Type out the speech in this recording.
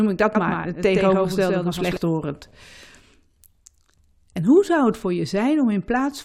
ik dat maar, het tegenovergestelde van slechthorend. En hoe zou het voor je zijn om in plaats